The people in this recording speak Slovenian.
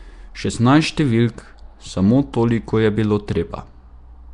Šestnajst številk, samo toliko je bilo treba.